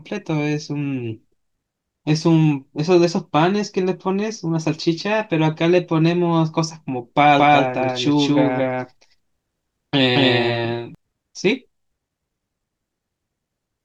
completo. Es un, es un, esos de esos panes que le pones, una salchicha, pero acá le ponemos cosas como palta, lechuga, eh, ¿sí?